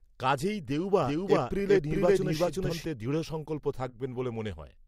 কাজেই দেউবা এপ্রিলে নির্বাচনের সিদ্ধান্তে দৃঢ়সংকল্প থাকবেন বলে মনে হয়